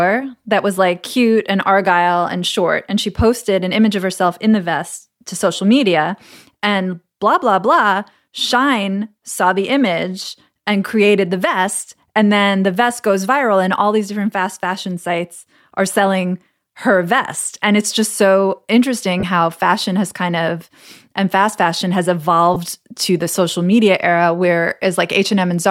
store that was like cute and argyle and short. And she posted an image of herself in the vest to social media. And blah, blah, blah, Shine saw the image and created the vest. And then the vest goes viral, and all these different fast fashion sites are selling her vest. And it's just so interesting how fashion has kind of and fast fashion has evolved to the social media era where as like H&M and